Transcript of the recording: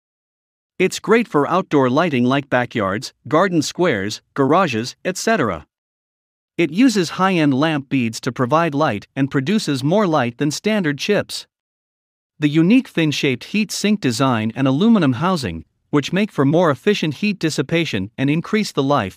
It's great for outdoor lighting like backyards, garden squares, garages, etc. It uses high end lamp beads to provide light and produces more light than standard chips. The unique fin shaped heat sink design and aluminum housing, which make for more efficient heat dissipation and increase the life